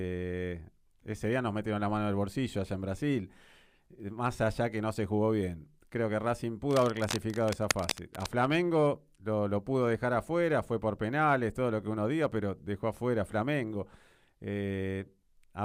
Eh, ese día nos metieron la mano en el bolsillo allá en Brasil. Más allá que no se jugó bien. Creo que Racing pudo haber clasificado esa fase. A Flamengo lo, pudo dejar afuera, fue por penales, todo lo que uno diga, pero dejó afuera a Flamengo. Eh, a